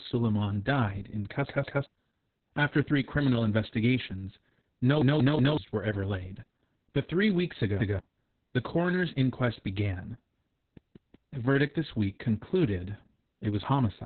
Soleiman died in custody. After three criminal investigations, no charges were ever laid. But three weeks ago, the coroner's inquest began, and the dramatic verdict this week concluded it was homicide.